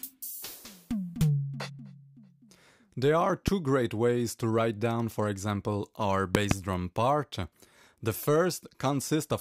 There are two great ways to write down, for example, our bass drum part. The first consists of